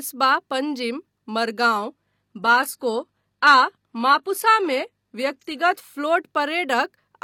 कस्बा पंजीम, मरगांव, वास्को आ मापुसा मे व्यक्तिगत फ्लोट परेडक